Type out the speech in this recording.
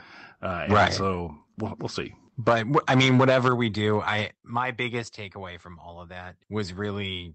uh, right? So we'll, we'll see but I mean, whatever we do, I my biggest takeaway from all of that was really